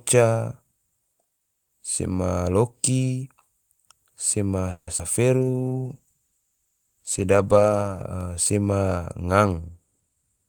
boca, sema loki, sema saferu, sedaba sema ngang